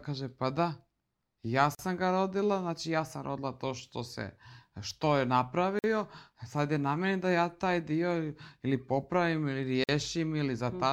kaže, pa da, ja sam ga rodila, znači ja sam rodila to što se što je napravio, sad je na meni da ja taj dio ili popravim ili riješim ili zataškam,